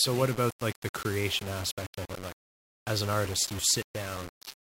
So what about like the creation aspect of it? Like, as an artist, you sit down,